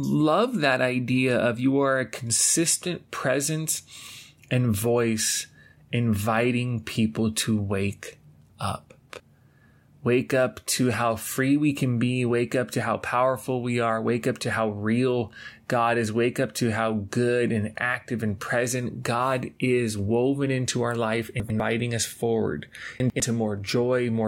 love that idea of you are a consistent presence and voice inviting people to wake up wake up to how free we can be, wake up to how powerful we are, wake up to how real God is, wake up to how good and active and present God is woven into our life, inviting us forward into more joy, more